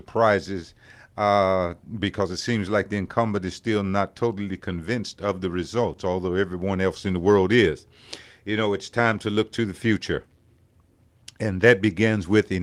surprises uh, because it seems like the incumbent is still not totally convinced of the results, although everyone else in the world is you know, it's time to look to the future. And that begins with